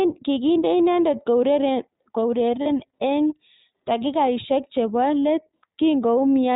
Kikinde inendet koureren eng takikaishek chebo let kingoumian